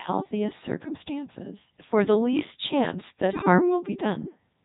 healthiest circumstances for the least chance that harm will be done.